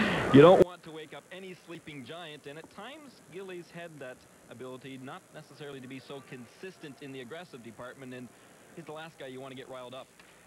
you don't want to wake up any sleeping giant. And at times, Gillies had that ability not necessarily to be so consistent in the aggressive department. And he's the last guy you want to get riled up.